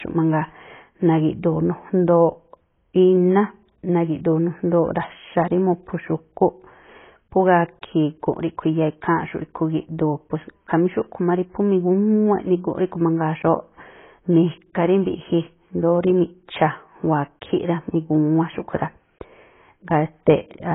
mangaa, nagi̱du̱u̱ nujndooꞌ iná, nagi̱ꞌdu̱u̱ nujndoo ra̱xa̱ rí mu̱phu̱ xu̱kúꞌ. Phú gakhi̱i̱ gu̱nꞌ ríꞌkhui̱ i̱ya̱a ikháa̱nꞌxu̱ꞌ, ikhú igi̱ꞌdu̱u̱ pues, khamí xúꞌkhui̱ má rí phú migúwán eꞌni gu̱nꞌ ríꞌkhui̱ mangaa xóóꞌ. Mika rí mbiꞌji i̱ndóó rí miꞌcha̱, wakhíꞌ rá, migúwán xúꞌkhui̱ rá. Jngáa̱ e̱ste̱ꞌ